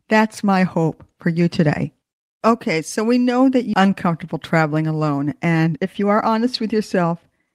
That's my hope for you today. Okay, so we know that you uncomfortable traveling alone. And if you are honest with yourself,